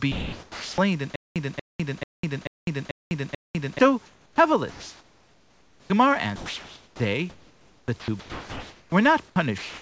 be explained and So have a listen. The Gemara answers They, the two brothers, were not punished for